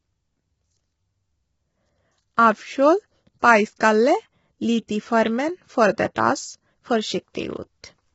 Avkjøl pai-skallet litt i formen før det tas forsiktig ut.